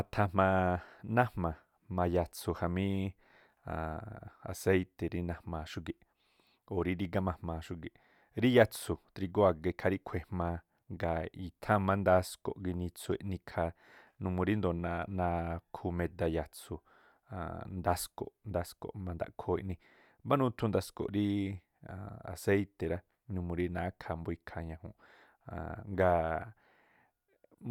Ma̱tha̱ jma̱a nájma̱ jma̱a yaꞌtsú jamí aseíti̱ ri najmaa xúgi̱ꞌ o̱ rí rígá ma̱jmaa xúgi̱ꞌ. Rí yatsu̱ drígóo̱ a̱ga ikha riꞌkhui̱ ejmaa ngaa̱ i̱tháa̱n má ndaꞌko̱ ginitsu eꞌni ikhaa numuu ríndoo̱ naꞌ- nakhu- meda yatsu̱ ndasko̱ꞌ, ndasko̱ꞌ ma̱ndaꞌkhoo eꞌni. Mbá nuthu ndasko̱ꞌ eꞌni rí aseíti̱ numuu rí nákhaa mbóó ikhaa ñajuunꞌ, a̱a̱nꞌ ngaa̱